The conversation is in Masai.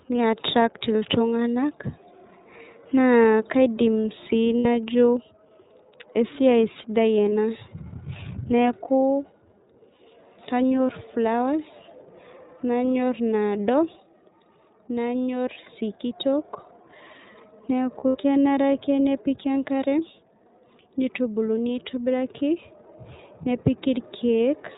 nia attrack iltunganak naa kaidim sii najo esiai sidai ena. Neeku kanyorr flowers, nanyorr inaado, nanyorr isikitok neeku kenare ake nepiki enkare nitubuluni aitobiraki, nepiki ilkeek